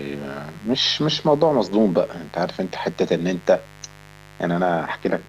آه، مش مش موضوع مصدوم بقى انت عارف انت حتة ان انت يعني انا احكي لك